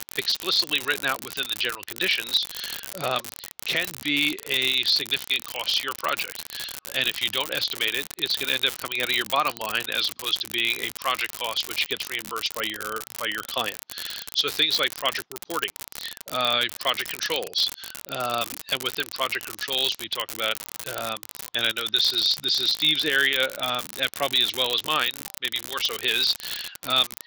explicitly written out within the general conditions um, can be a significant cost to your project. And if you don't estimate it, it's going to end up coming out of your bottom line as opposed to being a project cost which gets reimbursed by your by your client. So things like project reporting, uh, project controls, um, and within project controls we talk about. Um, and I know this is this is Steve's area, um, probably as well as mine, maybe more so his. Um,